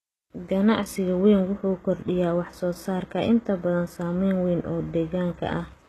Ganacsiga weyn wuxuu kordhiyaa wax soo saarka, inta badan saameyn weyn oo deegaanka ah.